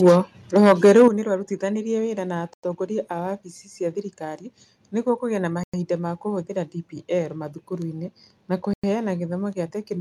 ũguo, rũhonge rũu nĩ rwarutithanirie wĩra na atongoria a wabici cia thirikari nĩguo kũgĩe na mahinda ma kũhũthĩra DPL mathukuru-inĩ na kũheana gĩthomo kĩa